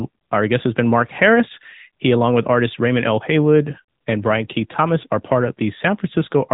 our guest has been Mark Harris. He, along with artists Raymond L. Haywood and Brian Keith Thomas, are part of the San Francisco